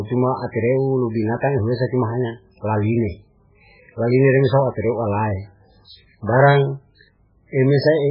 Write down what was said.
cuma a tereu lubinatang hue sai cuma hanya laline, laline reme sau artereu alae, barang emesai